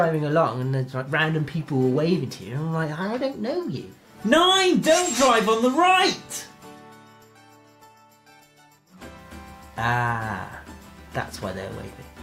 driving along and there's like random people waving to you, I'm like, I don't know you. 9. Don't drive on the right. Ah, that's why they're waving.